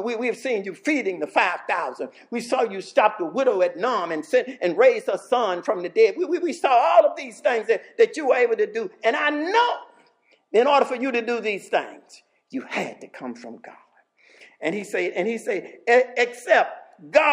we, we have seen you feeding the 5,000. We saw you stop the widow at Nain and, and raise her son from the dead. We, we, we saw all of these things that, that you were able to do. And I know in order for you to do these things, you had to come from God. And he said, and he said, except